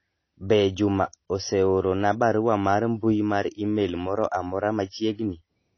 be Juma oseoro na barua mar mbui mar email moro amora machiegni